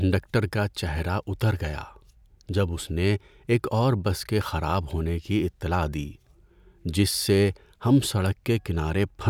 conductor کا چہرہ اتر گیا جب اس نے ایک اور بس کے خراب ہونے کی اطلاع دی، جس سے ہم سڑک کے کنارے